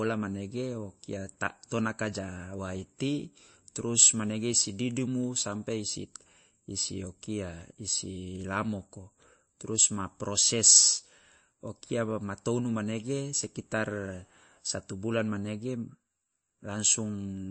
wola manege o kia ta' tonaka ja waiti, trus manege si didumu sampe i si o kia i si lamoko, trus ma proses o kia wa ma tounu manege sekitar satu bulan manege langsung